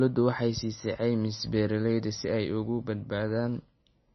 Dawladdu waxay siisaa caymis beeralayda si ay uga badbaadaan